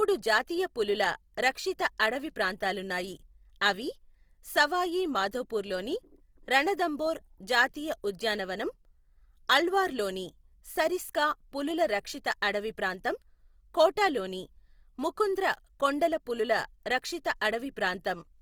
మూడు జాతీయ పులుల రక్షిత అడివి ప్రాంతాలున్నాయి, అవి సవాయి మాధోపూర్ లోని రణథంబోర్ జాతీయ ఉద్యాన వనం, అల్వార్ లోని సరిస్కా పులుల రక్షిత అడివి ప్రాంతం, కోటాలోని ముకుంద్ర కొండల పులుల రక్షిత అడివి ప్రాంతం .